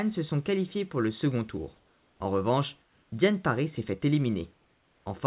se sont qualifiées pour le second tour. En revanche, Diane Paris s'est fait éliminer. Enfin,